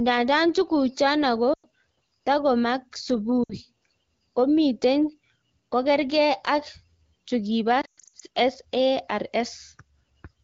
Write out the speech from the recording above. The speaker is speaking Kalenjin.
Ndadan tuguk chano ko takomak subuhi, komicheng kokerngeng ang chukipak SARS.